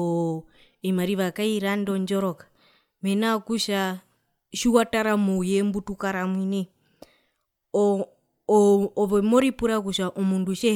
oo ovimariva kaviranda ondjoroka mena rokutja tjiwatara mouye mutukara omwi nai oo ove moripura kutja omundu tjehina